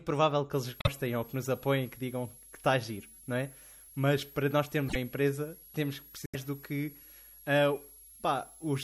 provável que eles gostem ou que nos apoiem, que digam que está a giro, não é? Mas para nós termos empresa, temos precisamos mais do que uh, pá, os